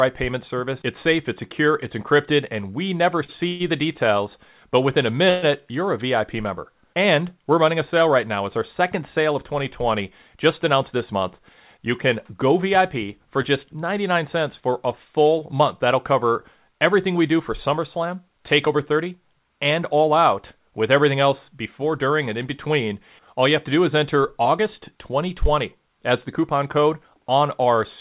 payment service. It's safe, it's secure, it's encrypted, and we never see the details, but within a minute, you're a VIP member. And we're running a sale right now. It's our second sale of 2020, just announced this month. You can go VIP for just 99 cents for a full month. That'll cover everything we do for SummerSlam, TakeOver 30, and All Out, with everything else before, during, and in between. All you have to do is enter August 2020 as the coupon code on our